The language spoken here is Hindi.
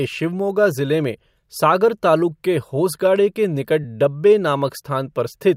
शिवमोगा ज़िले में सागर तालुक के होसगाडे के निकट डब्बे नामक स्थान पर स्थित